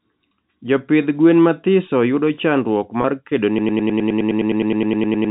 Jopidh gwen mathiso yudo chandruok mar kedone